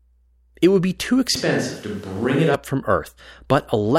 It would be too expensive to bring it up from Earth, but